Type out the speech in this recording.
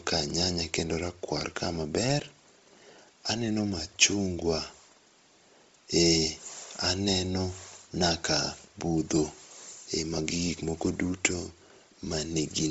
ka nyanya rakwar ka maber, aneno machungwa aneno nyaka budho ma gi gik moko duto ma ni gi